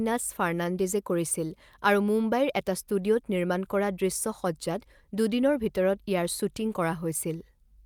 ফাৰ্নাণ্ডেজে কৰিছিল আৰু মুম্বাইৰ এটা ষ্টুডিঅ'ত নিৰ্মাণ কৰা দৃশ্যসজ্জাত দুদিনৰ ভিতৰত ইয়াৰ শ্বুটিং কৰা হৈছিল।